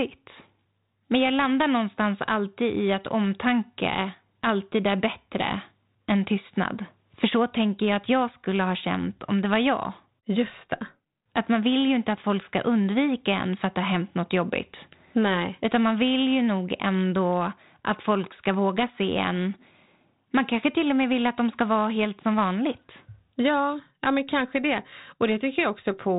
klurigt. Men jag landar någonstans alltid i att omtanke alltid är bättre än tystnad. För så tänker jag att jag skulle ha känt om det var jag. Just det att man vill ju inte att folk ska undvika en för att det har hänt något jobbigt. Nej. Utan man vill ju nog ändå att folk ska våga se en. Man kanske till och med vill att de ska vara helt som vanligt. Ja, ja men kanske det. Och det tycker jag också på,